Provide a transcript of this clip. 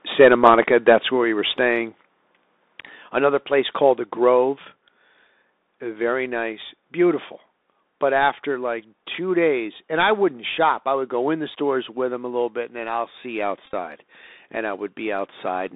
Santa Monica. That's where we were staying another place called the Grove. Very nice, beautiful. But after like two days, and I wouldn't shop. I would go in the stores with them a little bit, and then I'll see outside, and I would be outside